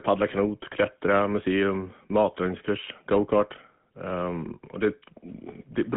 paddla kanot, klättra, museum, matlagningskurs, go-kart. Um, och det, det, är bra